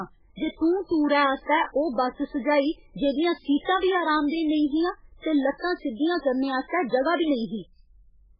जे तूं टूरै आस्तै ओह् बस सुझाई जेह्दियां सीटां बी अरामदेह् नेईं हियां ते लत्तां सिद्धियां करने आस्तै ज'गा बी नेईं ही।